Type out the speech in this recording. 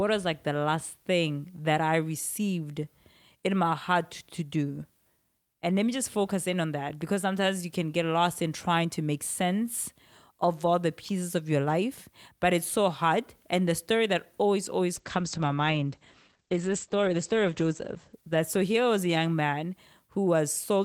what was like the last thing that I received in my heart to do? And let me just focus in on that because sometimes you can get lost in trying to make sense of all the pieces of your life, but it's so hard. And the story that always, always comes to my mind is this story, the story of Joseph. That so here was a young man who was sold